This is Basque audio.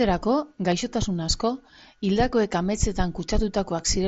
Esaterako, gaixotasun asko hildakoek ametsetan kutsatutakoak